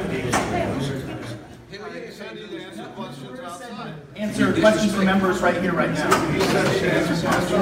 He you answer questions outside. Answer questions from members right here, right now. He said he questions outside.